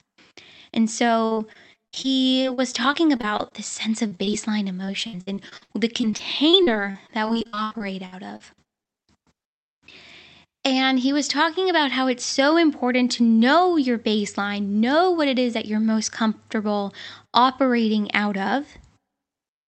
And so he was talking about the sense of baseline emotions and the container that we operate out of. And he was talking about how it's so important to know your baseline, know what it is that you're most comfortable operating out of,